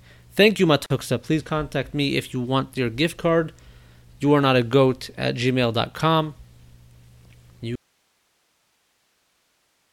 Thank you, Matukza. Please contact me if you want your gift card. You are not a goat at gmail.com. You